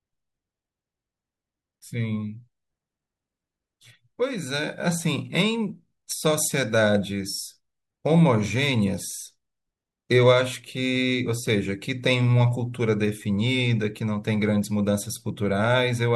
sim. Pois é, assim, em sociedades homogêneas. Eu acho que, ou seja, que tem uma cultura definida, que não tem grandes mudanças culturais. Eu